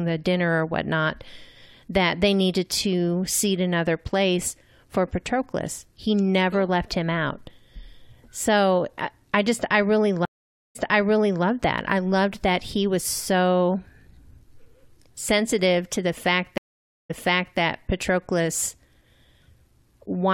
the dinner or whatnot that they needed to seat another place for Patroclus. He never left him out. So I, I just I really loved that. I loved that he was so sensitive to the fact that Patroclus wanted